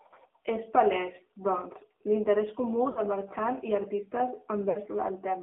És palès, doncs, l'interès comú de marxant i artista envers el tema.